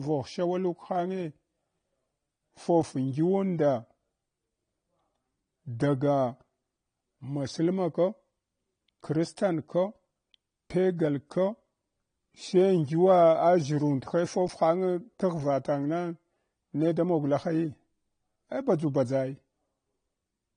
vogh shawaduk hange fob nguwunda daga masalma ko, kristan ko pegan ko she ngiwa aʒshirundhe fof hange taghva tangna ne da mog lahaye eh badʒu badʒai